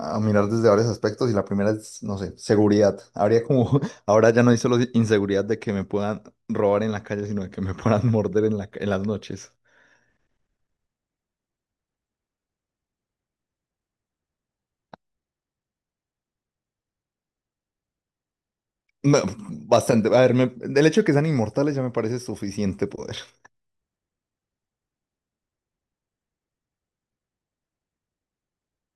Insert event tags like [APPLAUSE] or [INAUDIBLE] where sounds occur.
a mirar desde varios aspectos y la primera es, no sé, seguridad. Habría como, [LAUGHS] ahora ya no hay solo inseguridad de que me puedan robar en la calle, sino de que me puedan [LAUGHS] morder en la, ca- en las noches. No, bastante. A ver, me- el hecho de que sean inmortales ya me parece suficiente poder. [LAUGHS]